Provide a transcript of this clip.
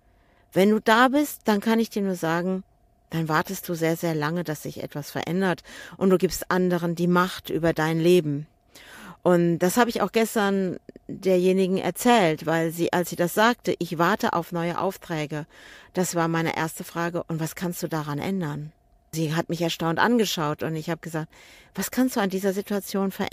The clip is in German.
Wenn du da bist, dann kann ich dir nur sagen, dann wartest du sehr, sehr lange, dass sich etwas verändert und du gibst anderen die Macht über dein Leben. Und das habe ich auch gestern derjenigen erzählt, weil sie, als sie das sagte, ich warte auf neue Aufträge, das war meine erste Frage, und was kannst du daran ändern? Sie hat mich erstaunt angeschaut und ich habe gesagt, was kannst du an dieser Situation